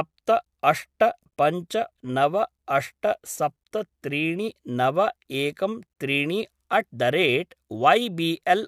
सप्त अष्ट पञ्च नव अष्ट सप्त त्रीणि नव एकं त्रीणि at the rate Y B L